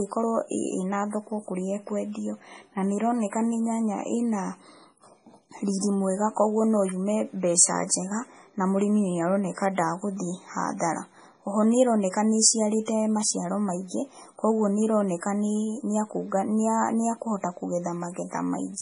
ĩkorwo ĩna thoko kũrĩa ĩkwendio. Na nĩĩroneka nĩ nyanya ĩna riri mwega koguo no yume mbeca njega na mũrĩmi nĩaroneka ndagũthiĩ hathara. Oho nĩroneka nĩĩciarĩte maciaro maingĩ koguo nĩroneka nĩakũhota kũgetha magetha maingĩ.